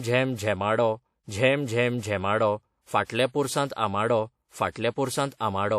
झेम झेमाडो, झेम झेम झेमाडो फाटल्या पोरसांत आंबाडो, फाटल्या पोरसांत आंबाडो.